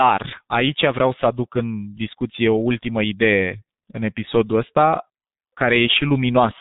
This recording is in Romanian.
dar aici vreau să aduc în discuție o ultimă idee în episodul ăsta, care e și luminoasă,